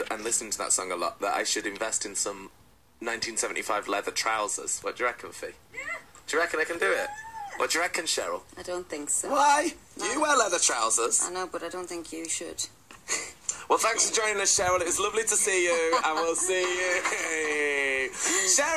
and listening to that song a lot that I should invest in some 1975 leather trousers. What do you reckon, Fee? Yeah. Do you reckon I can do it? What do you reckon, Cheryl? I don't think so. Why? No. You wear leather trousers. I know, but I don't think you should. well, thanks for joining us, Cheryl. It was lovely to see you, and we'll see you. Cheryl